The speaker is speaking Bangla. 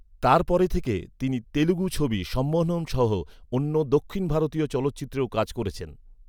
তার পরে থেকে তিনি তেলুগু ছবি ‘সম্মোহনম’ সহ অন্য দক্ষিণ ভারতীয় চলচ্চিত্রেও কাজ করেছেন।